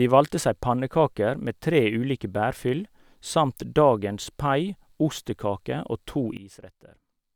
De valgte seg pannekaker med tre ulike bærfyll, samt dagens pai (ostekake) og to isretter.